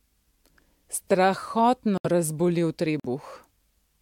Strahotno razbolel trebuh!